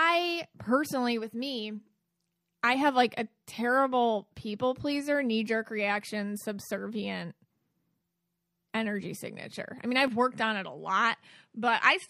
I personally, with me, I have like a terrible people pleaser, knee jerk reaction, subservient energy signature. I mean, I've worked on it a lot, but I